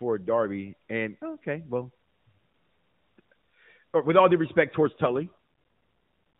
Darby, and okay, well, with all due respect towards Tully,